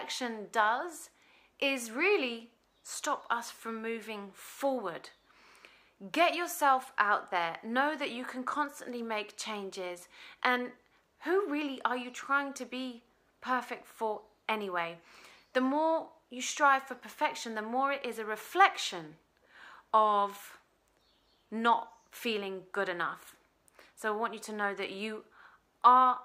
perfection does is really stop us from moving forward. Get yourself out there. Know that you can constantly make changes. And who really are you trying to be perfect for anyway? The more you strive for perfection, the more it is a reflection of not feeling good enough. So I want you to know that you are